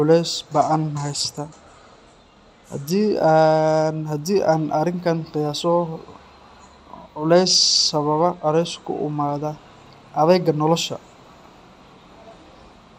culees baan heysta hadii aan hadii aan arinkan qiyaaso culees sababa culees kuimaada adeega nolosha